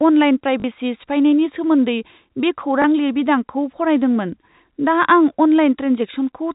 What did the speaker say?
online privacy सिफायनायनि सोमोन्दै बे खौरां लिरबिदांखौ फरायदोंमोन, दा आं अनलाइन ट्रेन्जेकसनखौ